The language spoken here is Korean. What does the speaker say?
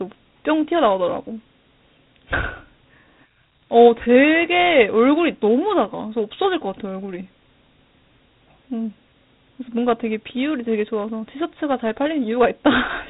그 뿅 튀어나오더라고. 어 되게 얼굴이 너무 작아. 그래서 없어질 것 같아 얼굴이. 음. 그래서 뭔가 되게 비율이 되게 좋아서 티셔츠가 잘 팔리는 이유가 있다